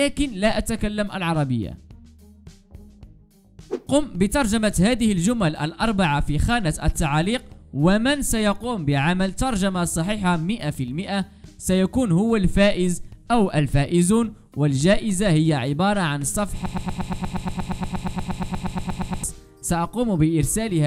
لكن لا أتكلم العربية قم بترجمة هذه الجمل الأربعة في خانة التعليق ومن سيقوم بعمل ترجمة صحيحة 100% سيكون هو الفائز أو الفائزون والجائزة هي عبارة عن صفحة الدرس سأقوم بإرسالها